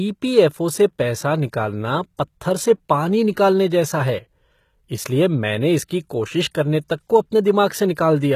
ई. P. F. O. से पैसा निकालना पत्थर से पानी निकालने जैसा है, इसलिए मैंने इसकी कोशिश करने तक को अपने दिमाग से निकाल दिया